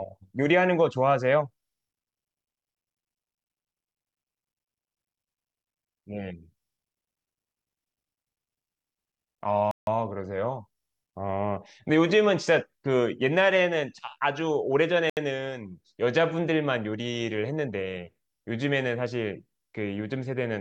요리하는 거 좋아하세요? 네. 아, 그러세요? 어, 근데 요즘은 진짜 그 옛날에는 자- 아주 오래전에는 여자분들만 요리를 했는데 요즘에는 사실 그 요즘 세대는